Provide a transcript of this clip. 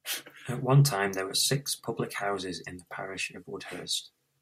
At one time there were six public houses in the parish of Woodhurst.